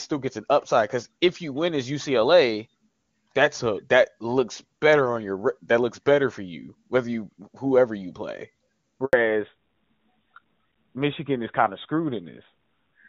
still gets an upside because if you win as UCLA, that's a that looks better on your that looks better for you whether you whoever you play. Whereas Michigan is kind of screwed in this.